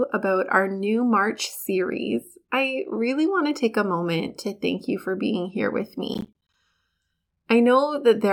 about our new March series, I really want to take a moment to thank you for being here with me. I know that